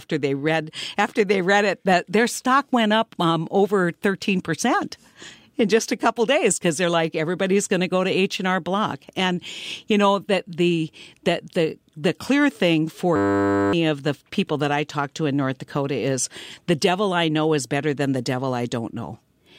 after they read after they read it, that their stock went up um, over thirteen percent in just a couple days because they're like everybody's going to go to H&R Block and you know that the that the the clear thing for many of the people that I talk to in North Dakota is the devil I know is better than the devil I don't know